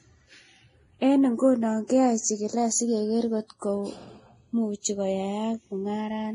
Eng nguno kiyae chigilet sikeker kotko muchi koyayak mungaret